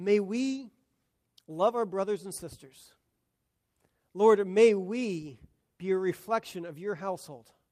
May we love our brothers and sisters. Lord, may we be a reflection of your household.